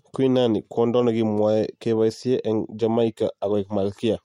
Queen Nanny: Kwondo nekimwei kebaisiei eng' Jjamaica akoek Malkia.